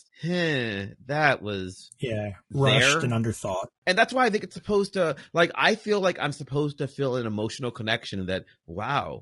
eh, that was yeah rushed there. and underthought and that's why i think it's supposed to like i feel like i'm supposed to feel an emotional connection that wow